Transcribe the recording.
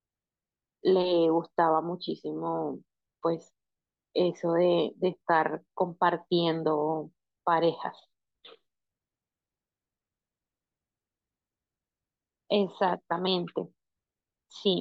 le gustaba muchísimo, pues, eso de, de estar compartiendo parejas. Exactamente, sí.